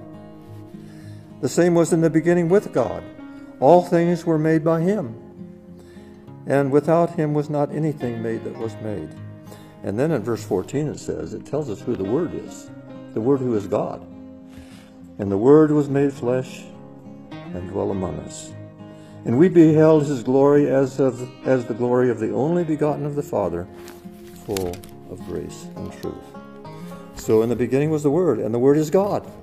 The same was in the beginning with God. All things were made by him. And without him was not anything made that was made. And then in verse 14 it says, it tells us who the Word is the Word who is God. And the Word was made flesh and dwelt among us. And we beheld his glory as, of, as the glory of the only begotten of the Father, full of grace and truth. So in the beginning was the Word, and the Word is God.